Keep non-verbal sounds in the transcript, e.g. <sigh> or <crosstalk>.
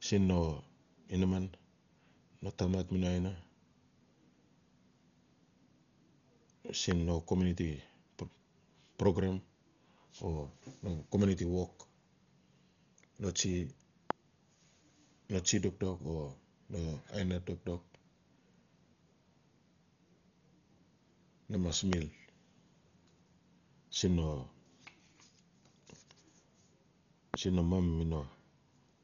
suun no iniman, no tamat mi no aina siin no komiuniti program o no komiuniti wok <noise> no tsi-tsi dokdok o no aina dokdo. Na mas mil siin no mom mi no